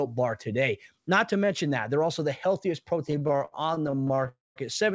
Built Bar today. Not to mention that they're also the healthiest protein bar on the market 17